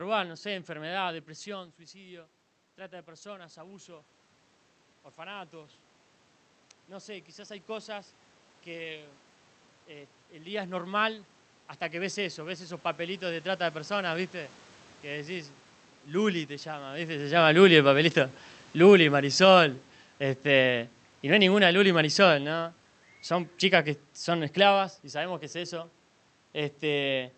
verbal, no sé, enfermedad, depresión, suicidio, trata de personas, abuso, orfanatos. No sé, quizás hay cosas que eh, el día es normal hasta que ves eso, ves esos papelitos de trata de personas, ¿viste? Que decís, Luli te llama, ¿viste? Se llama Luli el papelito. Luli, Marisol, este, y no hay ninguna Luli Marisol, ¿no? Son chicas que son esclavas y sabemos que es eso. Este,